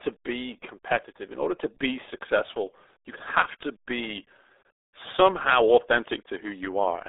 to be competitive, in order to be successful, you have to be somehow authentic to who you are.